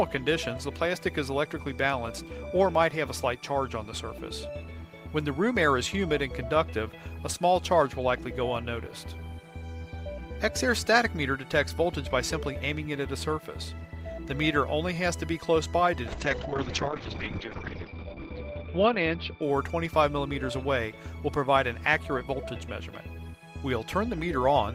conditions, the plastic is electrically balanced or might have a slight charge on the surface. When the room air is humid and conductive, a small charge will likely go unnoticed. EXAIR static meter detects voltage by simply aiming it at a surface. The meter only has to be close by to detect where the charge is being generated. 1 inch or 25 millimeters away will provide an accurate voltage measurement. We'll turn the meter on,